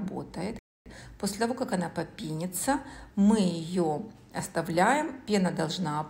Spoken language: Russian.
работает. После того, как она попенится, мы ее оставляем, пена должна